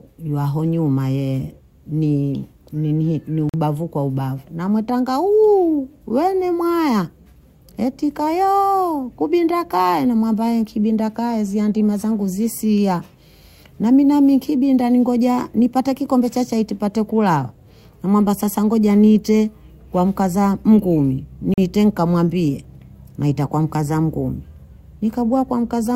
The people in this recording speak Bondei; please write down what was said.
yu aho nyuma ye ni- ninihii ubavu kwa ubavu, namwetanga huu wene mwaya, etika yoo kubinda kaye, namwamba ee nkibinda kaye ziya ndima zangu zisiya, nami nami nkibinda ningoja npate kikombe cha chai tipate kulawa, namwamba sasa ngoja niite kwa mkaza mngumi, niite nkamwambie, naita kwa mkaza mngumi, nikabuha kwa mkaza